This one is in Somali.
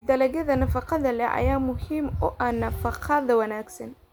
Dalagyada nafaqada leh ayaa muhiim u ah nafaqada wanaagsan.